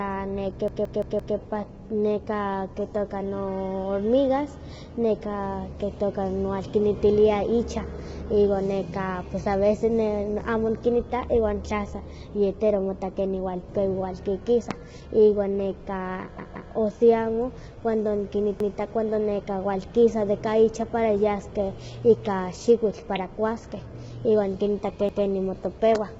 Ka nekah nekah kitoka no hormigas kitoka no walkinitilia icha, iwa neka pues a veces amo nikinitta iwa tlase intero nikinita pewa walkikisah, iwa nekah o si algo cuando nikinitta walkisa de kan icha para yaskeh ika xiwitl para kuaskeh iwa nikinitta keni motopewah.